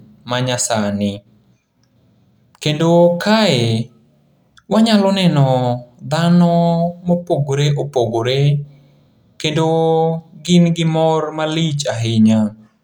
manyasani. Kendo kae, wanyalo neno dhano mopogore opogore kendo gin gi mor malich ahinya.